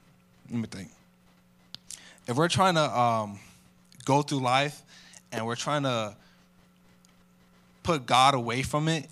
let me think. If we're trying to um, go through life and we're trying to put God away from it